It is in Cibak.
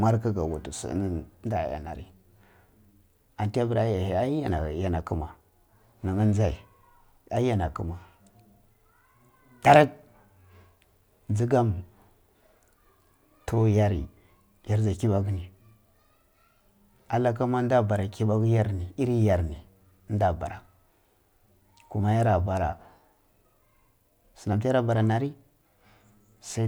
war g aka wutu su ini ni tin a iya na ri an ti ya pir ai ya na kima ni ye njai. Tar jigam toh yari yar kibaku ni allakama da bara kibaku yarni iri yarni kuma yara bara sinam ti yara bara na ri sai